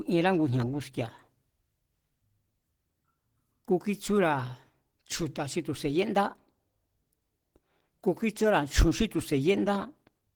ienrá ngujña̱ nguski̱a̱, ku kítsúra̱ chju̱ta̱ xi tu̱ se̱ yéndá, ku kítsúra̱ chju̱n xí tu̱se̱ yéndá,